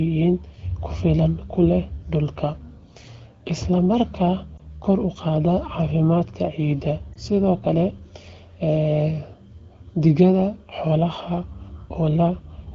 kufilan leh, sithokale ee digadha xolaha